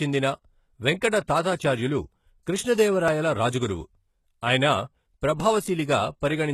చెందిన వెంకట తాతాచార్యులు కృష్ణ దేవరాయల రాజగురువు, ఆయన ప్రభావశీలిగా